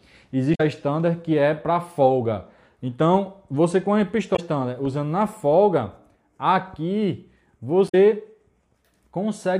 existe a standard, que é para folga. Então, você com a pistola standard usando na folga, aqui você consegue